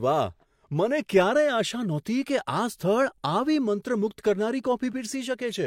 વાહ! મને ક્યારેય આશા નહોતી કે આ સ્થળ આવી મંત્રમુગ્ધ કરનારી કોફી પીરસી શકે છે.